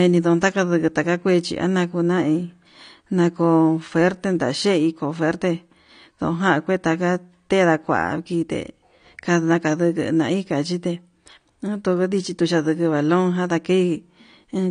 ndomenitu taka nduku taka kue chianga kuu nai, nakon ferte ndain chei ko'o njuerte ndojan kue taka tedakuaiti, ite tandaka nuku nai kaxhite naduu dichitu nai balón jan ndakei en